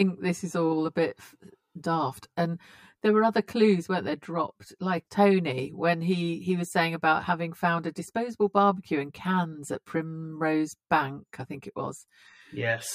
think this is all a bit daft. And there were other clues, weren't there? Dropped like Tony when he he was saying about having found a disposable barbecue and cans at Primrose Bank, I think it was Yes.